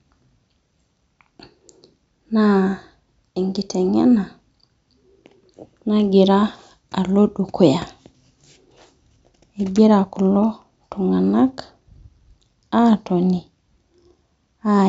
naa enkiteng'ena nagira alo dukuya. Egira kulo tung'anak atoni